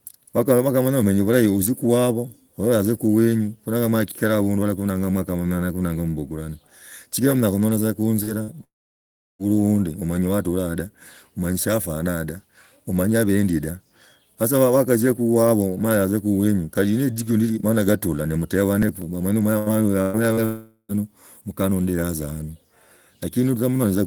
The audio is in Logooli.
wagamanya bamenyi bslahi, olziko waba naye alzieku wenys, mwagalamakha amangiana kho nangwa mubsgulane. Sichira munyala tza kunzila oundi, amanyi wadiraa ta ta omanyi sha afwanaa ta, omanyi abendi ta sasa wagatziako wabwe ma yatzieko wenywe, nabulebaniku muyayi yazaanu, umukana undi yazaans lakini mwaganyolana